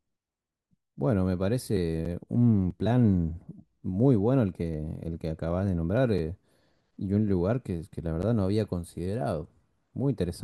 Bueno, me parece un plan muy bueno el que, el que acabas de nombrar. eh. Y un lugar que, que la verdad no había considerado. Muy